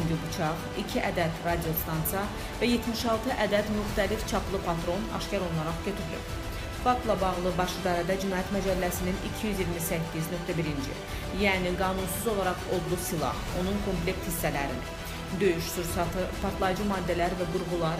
süngü bıçaq, 2 ədəd radiostansiya və 76 ədəd müxtəlif çaplı patron aşkar olunaraq götürülüb. Faktla bağlı Baş İdarədə Cinayət Məcəlləsinin 228.1-ci, yəni qanunsuz olaraq odlu silah, onun komplekt hissələrini döyüş sursatı, partlayıcı maddələr və qurğular